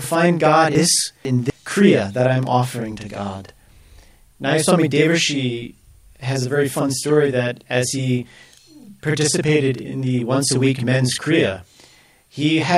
find God in this Kriya that I'm offering to God. Nayaswami Devarshi has a very fun story that as he participated in the once a week men's Kriya, he had